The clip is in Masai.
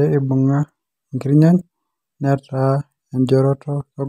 ibung'a inkirnyany neitaa eijoroto